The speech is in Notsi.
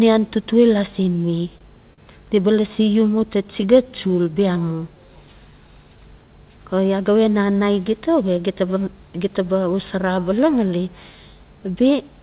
nian tutuel a sen we. Di ba lasi mu uta chiga chul bia mu. O ya so we na anai gite we git bu gita ba xosana abala bi